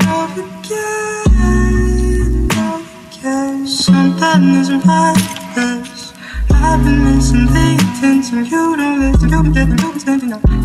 one isn't like this. I've been missing the attention you don't listen. You've been giving, you've been spending all